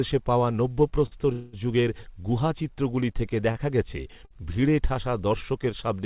প্রদেশে পাওয়া নব্য প্রস্তর যুগের গুহা চিত্রগুলি থেকে দেখা গেছে ভিড়ে ঠাসা দর্শকের সামনে